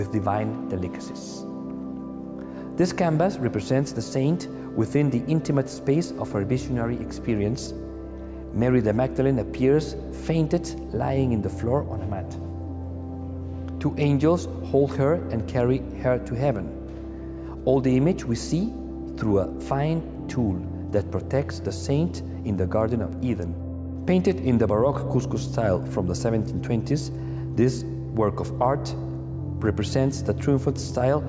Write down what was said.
with divine delicacies. This canvas represents the saint within the intimate space of her visionary experience Mary the Magdalene appears, fainted, lying in the floor on a mat. Two angels hold her and carry her to heaven. All the image we see through a fine tulle that protects the saint in the Garden of Eden. Painted in the Baroque Cusco style from the 1720s, this work of art represents the triumphant style